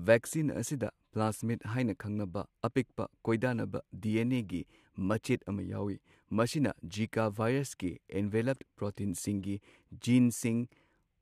Vaccine ꯑꯁꯤꯗ ꯄ꯭ꯂꯥꯁꯃꯤꯗ ꯍꯥꯏꯅ ꯈꯪꯅꯕ ꯑꯄꯤꯛꯄ, ꯀꯣꯏꯗꯥꯅꯕ ꯗꯤ ꯑꯦ ꯅꯦꯒꯤ ꯃꯆꯦꯠ ꯑꯃꯥ ꯌꯥꯎꯋꯤ꯫ ꯃꯁꯤꯅ ꯓꯤꯀꯥ ꯚꯥꯏꯔꯁꯀꯤ ꯑꯦꯟꯚꯦꯂꯞ ꯄ꯭ꯔꯣꯇꯤꯟꯁꯤꯡꯒꯤ ꯖꯤꯟꯁꯤꯡ